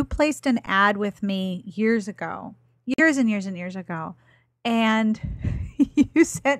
placed an ad with me years ago, years and years and years ago, and you sent